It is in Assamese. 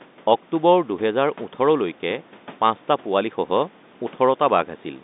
অক্টোবৰ ২০১৮ লৈকে, পাঁচটা পোৱালীসহ ১৮টা বাঘ আছিল।